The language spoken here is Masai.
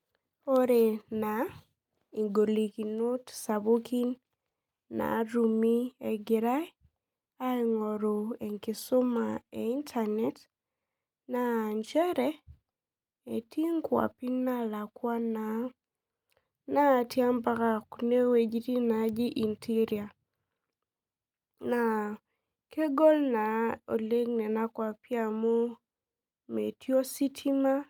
Ore na ingolikinot sapukin natumi egirai aingoru enkisuma e internet na nchere etii nkwapi nalakwa natii kuna wuejitin naji interior na kegol naa nona kwapi oleng amu metii ositima